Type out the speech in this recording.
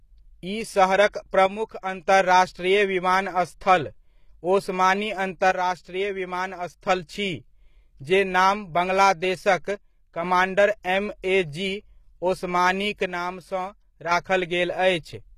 ई शहरक प्रमुख अन्तर्राष्ट्रिय विमानस्थल ओसमानी अन्तर्राष्ट्रिय विमानस्थल छी, जे नाम बङ्गलादेशक कमान्डर एमएजी ओसमानीक नामसँ राखल गेल अछि।